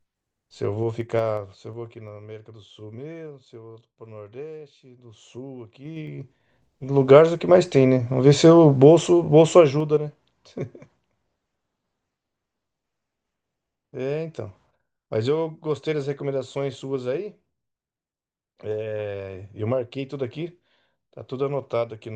Se eu vou ficar, se eu vou aqui na América do Sul mesmo, se eu vou pro Nordeste, do Sul aqui, lugares é o que mais tem, né? Vamos ver se o bolso, bolso ajuda, né? É, então. Mas eu gostei das recomendações suas aí. É, eu marquei tudo aqui, tá tudo anotado aqui